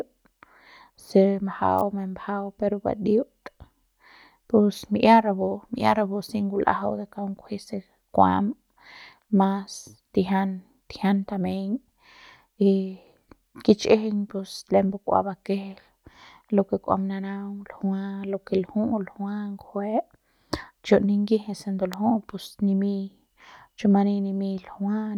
se majau ni majau pero badiu'ut pus mi'ia rapu mi'ia rapu si ngul'ajau de kaung kunji se kuam mas tijian tijian tameiñ y kich'ijiñ pus lembe kua bakeje lo ke kua mananaung ljua lo ke lju'u ljua ngjue chu ningiji se ndulju'u pus nimiñ chu mani nimiñ ljua